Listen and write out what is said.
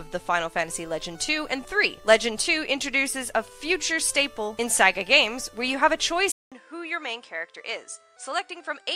the Final Fantasy Legend 2 and 3. Legend 2 introduces a future staple in Saga games where you have a choice in who your main character is, selecting from